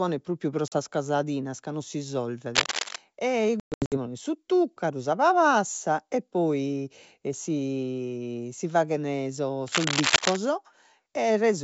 ponet propriu pro sas casadinas, ca non si isolvet e igue si ponet su tuccaru, sa pabassa, e poi si si faghen sos biccos, e